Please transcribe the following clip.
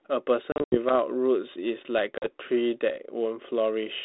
A person without roots is like tree that won't flourish